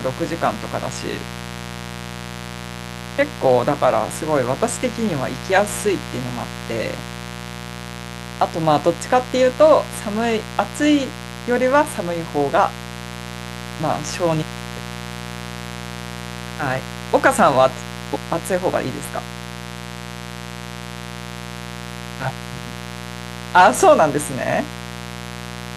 6時間とかだし、結構だからすごい私的には行きやすいっていうのもあって、あとまあどっちかっていうと、寒い、暑いよりは寒い方がまあ、小児。はい。岡さんは暑い方がいいですかはいあ、そうなんですね。